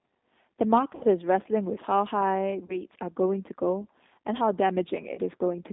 the market is wrestling with how high rates are going to go and how damaging it is going to